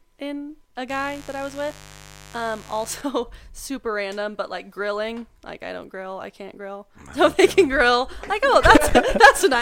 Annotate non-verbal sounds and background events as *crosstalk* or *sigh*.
in a guy that I was with. Um, *laughs* also super random, but like grilling. Like I don't grill, I can't grill. *laughs* So they can grill. Like, oh that's that's